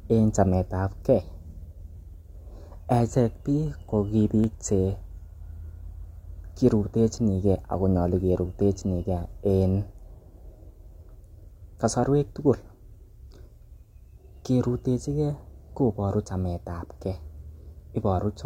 en chametab ge echek biik ko ki biik cherutechini ge ago nyolu kerutechini ge en kasarwek tugul. Kerutechige ko boru chametab ge iboru